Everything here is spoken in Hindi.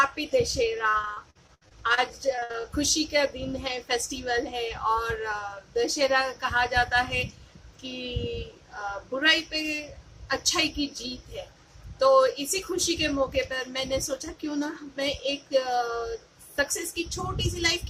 हैप्पी दशहरा आज खुशी का दिन है फेस्टिवल है और दशहरा कहा जाता है कि बुराई पे अच्छाई की जीत है तो इसी खुशी के मौके पर मैंने सोचा क्यों ना मैं एक सक्सेस की छोटी सी लाइफ